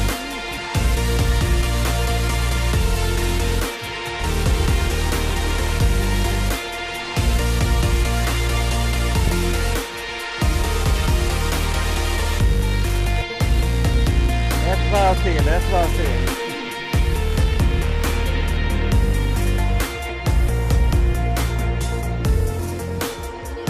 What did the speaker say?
saying. That's what I'm saying.